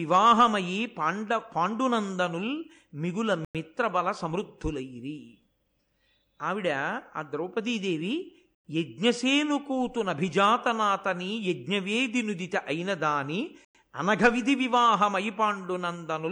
వివాహమయి panda పాండునందనుల్ మిగుల మిత్రబల సమృద్ధులైరి ఆవిడ ఆ ద్రౌపదీదేవి యజ్ఞసేను కూతునభిజాతనాతని యజ్ఞవేది నుదిత అయినదాని అనఘవిధి వివాహమై పాండునందనుల్